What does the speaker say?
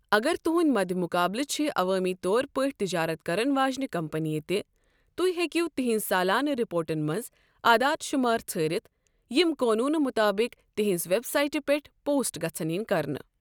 اگر تُہنٛد مَدِ مُقابَلہٕ چھِ عوٲمی طور پٲٹھۍ تجارت کرن واجنِہ کمپنیہِ تہِ۔ تُہۍ ہیٚکِو تہنٛز سالانہٕ رِپورٹن منٛز اعدادٕ شمار ژھٲرِتھ یِم قانونہٕ مُطٲبِق تہنٛزِ ویب سائٹہِ پٮ۪ٹھ پوسٹ گژھن یِن کرنہٕ۔